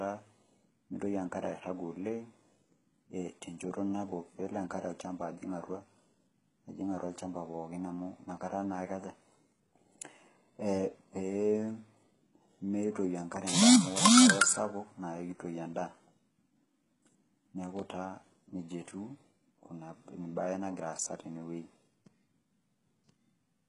meitoki enkare airrag oleng' ee tenchoto nabo peelo enkare olchamba ajing atua , ejing atua olchamba pookin amu nakata naa eikaja ? Eeh peemeitoi enkare amu ore enkare sapuk naake eitoi endaa. Neaku taa neija etiu kuna embaye nagiraasa tenewuei.